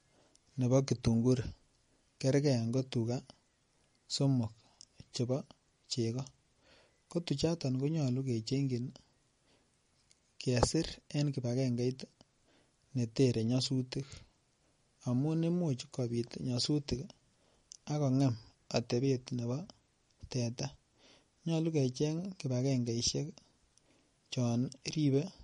nebo Gitunguri kerkee ngo tuka somok chebo chego. Ko tuchatan konyolu kechengchin kesir eng kibagengeit netere nyasutik. Amun imuch kobit nyasutik ak kong'em atebet nebo teta. Nyolu kecheng' kibagengeishek choon ripei